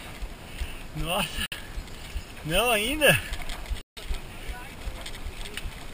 Nossa, não ainda?